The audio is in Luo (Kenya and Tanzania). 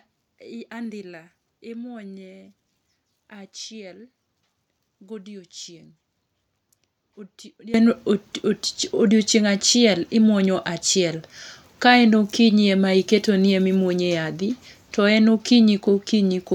andila, imwonye achiel godiechieng'. Odiechieng' achiel imwonyo achiel. Ka en okinyi ema iketo ni ema imwonyo e yadhi to en okinyi, kokinyi,